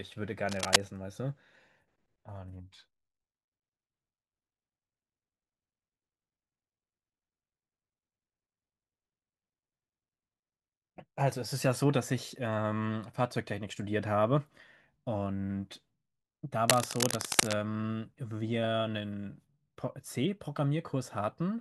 ich würde gerne reisen, weißt du? Und also es ist ja so, dass ich ähm, Fahrzeugtechnik studiert habe. Und da war es so, dass ähm, wir einen Pro- C-Programmierkurs hatten.